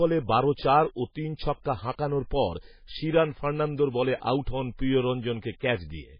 বলে বারো চার ও তিন ছক্কা হাঁকানোর পর শিরান ফার্নান্দোর বলে আউট হন প্রিয়ঞ্জনকে ক্যাচ দিয়ে